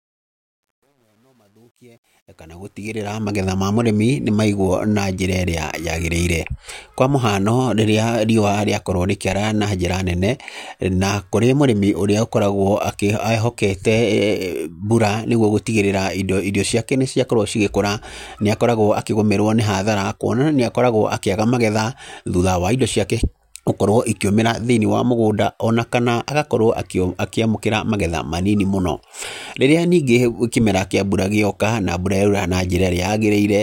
o ũndũ ũmwe no mathũkie kana gũtigĩrĩra magetha ma mũrĩmi nĩ maigwo na njĩra ĩrĩa yagĩrĩire, kwa mũhano rĩrĩa riũa rĩakorwo rĩkĩara na njĩra nene, na kũrĩ mũrĩmi ũrĩa ehokete mbura nĩguo gũtigĩrĩra irio ciake nĩ ciakorwo cigĩkũra, nĩ akoragwo akĩgũmĩrwo nĩ hathara kuona nĩ akoragwo akĩaga magetha thutha wa indo ciake gũkorwo ikĩũmĩra thĩinĩ wa mũgũnda ona kana agakorwo akĩamũkĩra magetha manini mũno. Rĩrĩa ningĩ kĩmera kĩa mbura gĩoka, na mbura yaura na njĩra ĩrĩa yagĩrĩire